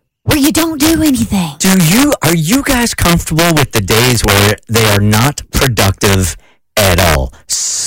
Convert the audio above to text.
where you don't do anything. Do you are you guys comfortable with the days where they are not productive at all? Slug